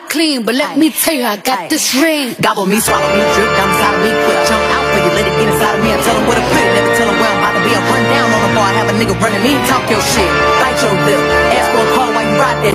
clean, but let Aye. me tell you, I got Aye. this ring. Gobble me, swallow me, drip down inside of me, Quit jump out for you, let it get inside of me. I tell them where to put it, never tell them where I'm about to be. I run down on the bar, I have a nigga running me, talk your shit, bite your lip, ask for a call while you ride that.